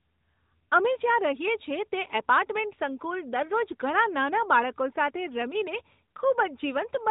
અમે જ્યાં રહીએ છીએ તે એપાર્ટમેન્ટ સંકુલ દરરોજ ઘણા નાના બાળકો સાથે રમીને ખૂબ જ જીવંત